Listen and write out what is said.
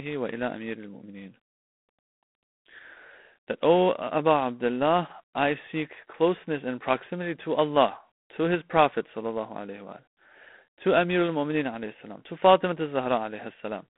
وإلى أمير المؤمنين That, O oh, Abba Abdullah, I seek closeness and proximity to Allah, to His Prophet sallallahu alaihi wa to Amir al-Mu'minin alayhi salam, to Fatima al-Zahra alayhi salam,